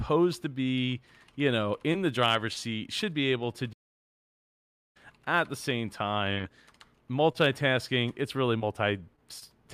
supposed to be you know, in the driver's seat, should be able to do at the same time. Multitasking, it's really multitask